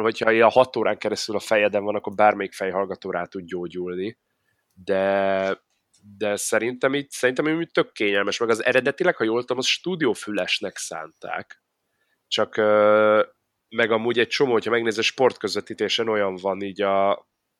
hogyha a hat órán keresztül a fejeden van, akkor bármelyik fejhallgató rá tud gyógyulni, de de szerintem így, szerintem így tök kényelmes, meg az eredetileg, ha jól tudom, az stúdiófülesnek szánták, csak meg amúgy egy csomó, hogyha megnézed, sportközvetítésen olyan van így a,